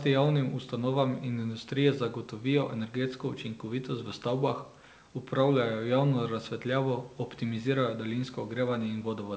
javnim ustanovam in industriji zagotovijo energetsko učinkovitost v stavbah, upravljajo javno razsvetljavo, optimizirajo daljinsko ogrevanje in vodovode.